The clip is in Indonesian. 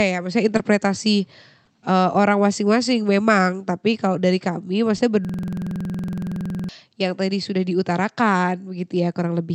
ya maksudnya interpretasi uh, orang masing-masing memang tapi kalau dari kami maksudnya berdua yang tadi sudah diutarakan begitu ya kurang lebih